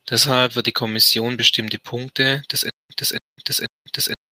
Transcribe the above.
Deshalb wird die Kommission bestimmte Punkte des nicht